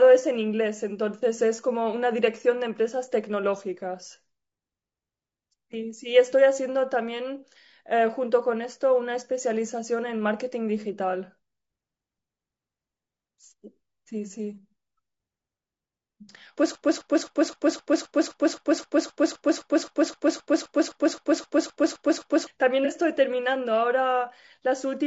es en inglés, entonces es como una dirección de empresas tecnológicas. Sí, sí, estoy haciendo también eh, junto con esto una especialización en marketing digital. Sí, sí. sí. Pues también estoy terminando ahora las últimas